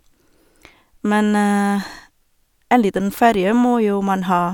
Men en liten ferie må jo man ha.